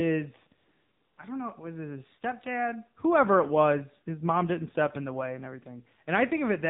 is I don't know, was his stepdad? Whoever it was, his mom didn't step in the way and everything. And I think of it